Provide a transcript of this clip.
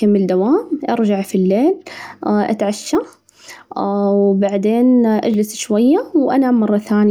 أكمل دوام، أرجع في الليل أتعشى وبعدين أجلس شوية وأنام مرة ثانية.